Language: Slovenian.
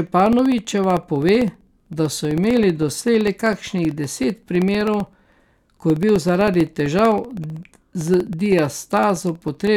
Šćepanovićeva pove, da so imeli doslej le kakšnih deset primerov, ko je bil zaradi težav z diastazo potreben